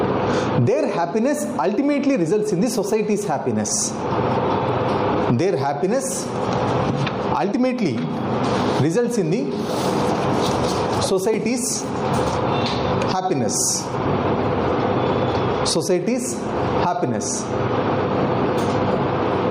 their happiness ultimately results in the society's happiness their happiness ultimately results in the society's happiness. Society's happiness.